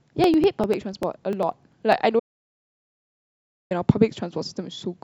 ya you hate public transport a lot like I don't when our public transport system is so